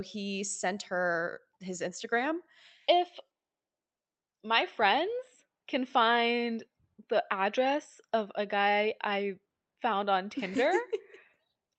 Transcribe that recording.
he sent her his Instagram. If my friends can find the address of a guy I found on Tinder,